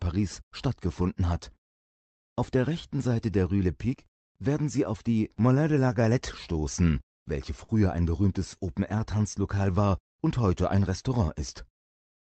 Paris, stattgefunden hat. Auf der rechten Seite der Rue Le Pic werden Sie auf die Moulin de la Galette stoßen, welche früher ein berühmtes Open-Air-Tanzlokal war und heute ein Restaurant ist.